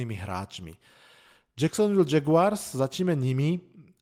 hráčmi. Jacksonville Jaguars, začneme nimi,